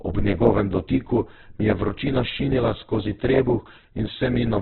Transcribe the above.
Ob njegovem dotiku mi je vročina šinila skozi trebuh in se mi